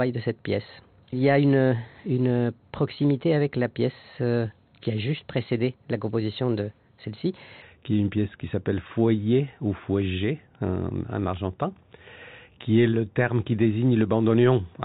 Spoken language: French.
de cette pièce. Il y a une, une proximité avec la pièce euh, qui a juste précédé la composition de, celle-ci, qui est une pièce qui s'appelle Foyer ou Foyer, un, argentin, qui est le terme qui désigne le bandonion